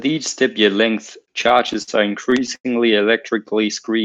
each Debye length, charges are increasingly electrically screened.